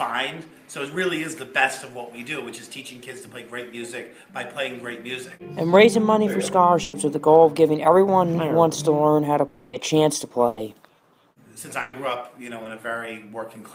refined. So it really is the best of what we do, which is teaching kids to play great music by playing great music. And raising money for scholarships with the goal of giving everyone who wants to learn how to a chance to play. Since I grew up, you know, in a very working